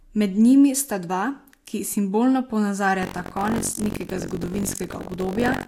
Med njimi sta dva, ki simbolno ponazarjata konec nekega zgodovinskega obdobja